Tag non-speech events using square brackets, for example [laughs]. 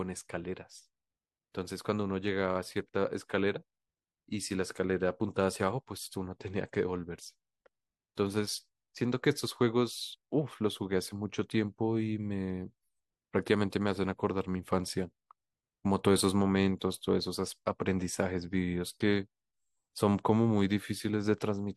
con escaleras. Entonces, cuando uno llegaba a cierta escalera y si la escalera apuntaba hacia abajo, pues uno [laughs] tenía que devolverse. Entonces, siento que estos juegos, uff, los jugué hace mucho tiempo y me prácticamente me hacen acordar mi infancia. como todos esos momentos, todos esos as- aprendizajes vividos que son como muy difíciles de transmitir